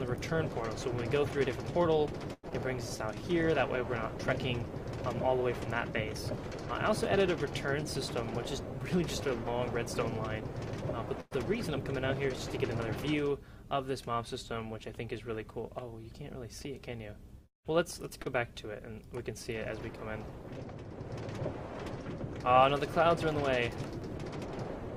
the return portal. So when we go through a different portal, it brings us out here. That way we're not trekking um, all the way from that base. Uh, I also added a return system, which is really just a long redstone line. Uh, but the reason I'm coming out here is just to get another view of this mob system, which I think is really cool. Oh, you can't really see it, can you? Well, let's let's go back to it, and we can see it as we come in. Oh, no, the clouds are in the way.